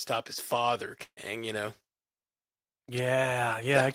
stop his father, Kang, you know? Yeah, yeah, I could